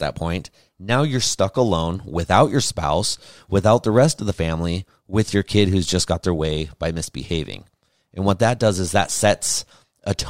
that point, now you're stuck alone without your spouse, without the rest of the family with your kid who's just got their way by misbehaving. And what that does is that sets a